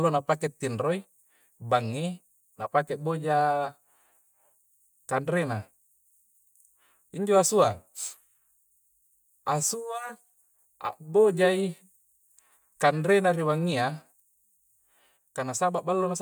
na pakai tindro i banging napakai boja kanrena. Injo asua, asua a'bojai kanrena ri banging, kah nasaba ballo na